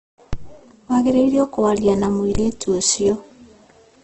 Wagĩrĩirwo kũaria na mũirĩtu ũcio